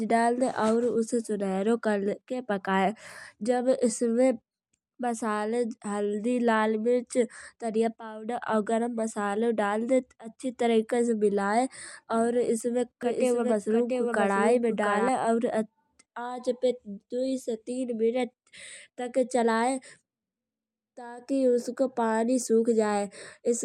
डाल दे। और उसे सुनहरो कर के पकाये। जब इसमे मसाले हल्दी लाल मिर्च धनिया पाउडर और गरम मसाला डाल दे। अच्छी तरीके से मिलाये और इसमे काटे हुए मशरूम को कड़ाही में डाले। और आंच में दुयी से तीन मिनट तक चलाये। ताकि उसको पानी सूख जाये।